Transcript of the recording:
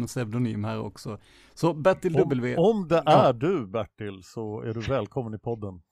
en pseudonym här också. Så Bertil om, W. Om det är ja. du Bertil så är du välkommen i podden.